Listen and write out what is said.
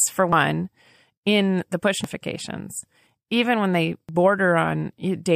for one in the push notifications even when they border on